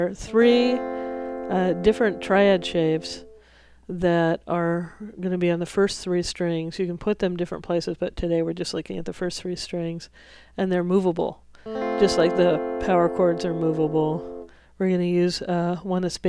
are three uh, different triad shapes that are going to be on the first three strings. You can put them different places, but today we're just looking at the first three strings, and they're movable, just like the power chords are movable. We're going to use uh, one that's